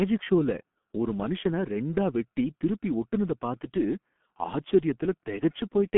Magic ஷோல ஒரு மனுஷன ரெண்டா வெட்டி திருப்பி ஓட்டுனத பாத்துட்டு ஆச்சரியத்துல தெகச்சு போயிட்டேன்.